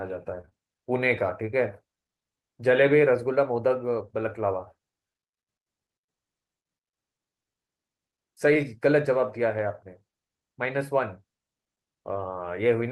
जाता है पुणे का ठीक है जलेबी रसगुल्ला मोदक बलकलावा सही गलत जवाब दिया है आपने माइनस वन आ, ये हुई